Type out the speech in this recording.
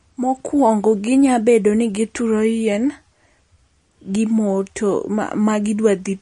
Mokwongo ginyabedo ni gituro yien gi moto ma gidwa dhi